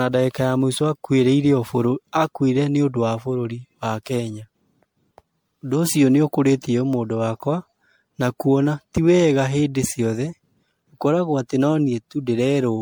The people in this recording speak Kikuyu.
ndagĩka ya mũico akuĩrĩire akuire nĩũndũ wa bũrũri wa Kenya. Ũndũ ũcio nĩũkũrĩtie ũmũndũ wakwa, na kuona tiwega hĩndĩ ciothe, gũkoragũo atĩ no niĩ tu ndĩrerũmbũiya.